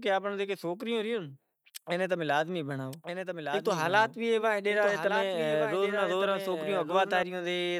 اغوا تھئ